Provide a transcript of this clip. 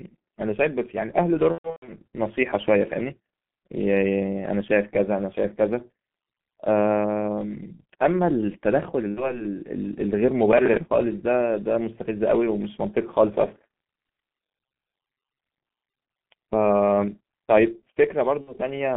أنا شايف بف- يعني الأهل دورهم نصيحة شوية فاهمني ي- أنا شايف كذا أنا شايف كذا آه أما التدخل اللي ال- ال- الغير مبرر خالص ده ده مستفز قوي ومش منطقي خالص أصلا آه طيب فكرة برضو تانية